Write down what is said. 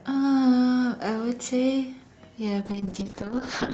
uh I would say ya Bandito